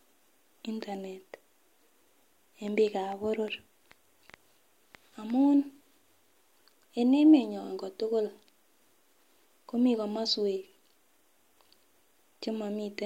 internet en bikab boror amun en emenyon kotulil komii komoswek chemomiten